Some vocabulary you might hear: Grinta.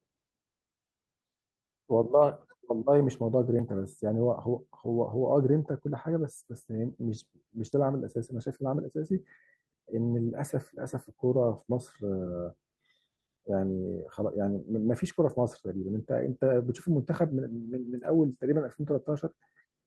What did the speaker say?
والله والله مش موضوع جرينتا بس يعني هو هو هو هو اه جرينتا كل حاجه بس بس يعني مش مش ده العامل الاساسي انا شايف العامل الاساسي ان للاسف للاسف الكوره في مصر يعني خلاص يعني ما فيش كوره في مصر تقريبا انت انت بتشوف المنتخب من من, من اول تقريبا 2013